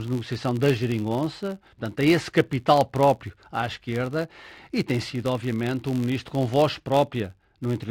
de negociação da geringonça, portanto, tem esse capital próprio à esquerda e tem sido, obviamente, um ministro com voz própria no interior